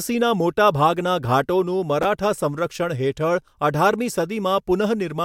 મોટાભાગના ઘાટોનું મરાઠા સંરક્ષણ હેઠળ અઢારમી સદીમાં પુનઃનિર્માણ